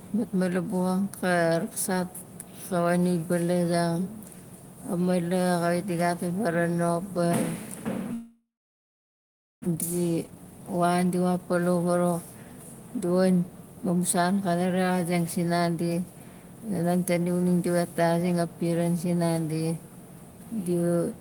matmalabuxang ka raksat balazang a mala xait di gat a varanobang di wan di wapalau varawuk di woxin amu san kana rexazang sinandi a zonon tan di we texazing a piran sinandi di we-